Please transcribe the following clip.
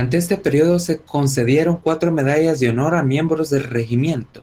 este período se concedieron cuatro Medallas de Honor a miembros del regimiento.